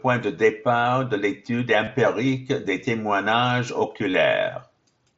point de départ de l'étude empirique des témoignages oculaires.